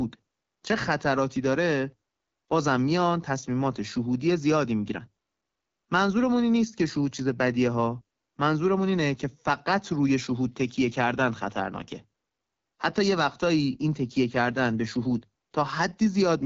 چه خطراتی داره بازم میان تصمیمات شهودی زیادی میگیرن منظورمون این نیست که شهود چیز بدیه ها منظورمون اینه که فقط روی شهود تکیه کردن خطرناکه حتی یه وقتایی این تکیه کردن به شهود تا حدی زیاد